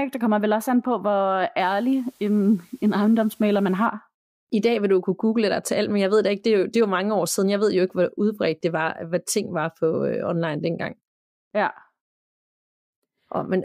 ikke, det kommer vel også an på, hvor ærlig en, en ejendomsmaler man har i dag vil du kunne google dig til alt, men jeg ved det ikke, det er, jo, det er jo mange år siden, jeg ved jo ikke, hvor udbredt det var, hvad ting var på øh, online dengang. Ja. Og, men